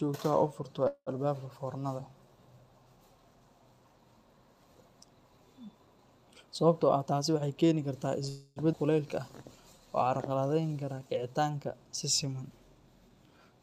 jogta ah ufurto albabka fornada, sawabto ah taasi waxay keneysa isbadalka walka oo cagawadeykara kicitanka si siman,